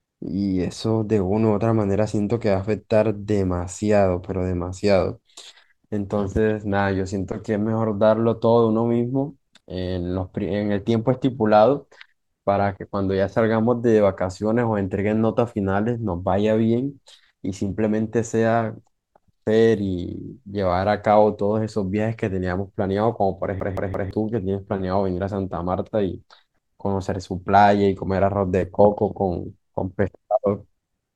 y eso de una u otra manera siento que va a afectar demasiado, pero demasiado. Entonces, nada, yo siento que es mejor darlo todo de uno mismo en los, pri- en el tiempo estipulado para que cuando ya salgamos de vacaciones o entreguen notas finales nos vaya bien y simplemente sea hacer y llevar a cabo todos esos viajes que teníamos planeado, como por tú que tienes planeado venir a Santa Marta y conocer su playa y comer arroz de coco con, con pescado.